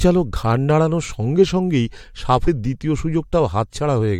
পরিচালক ঘাড় নাড়ানোর সঙ্গে সঙ্গেই সাফল্যের দ্বিতীয় সুযোগটাও হাতছাড়া হয়ে